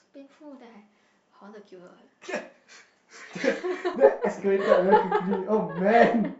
painful then I I wanted to kill her eh